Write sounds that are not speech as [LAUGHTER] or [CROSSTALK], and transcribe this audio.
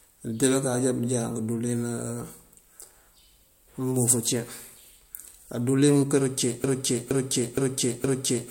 maante báankaajá bújá díwëlin [HESITATION] mbof ací, á díwëlin mëënkër cí,